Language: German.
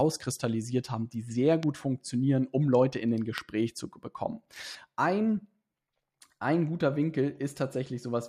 rauskristallisiert haben, die sehr gut funktionieren, um Leute in den Gespräch zu bekommen. Ein, ein guter Winkel ist tatsächlich sowas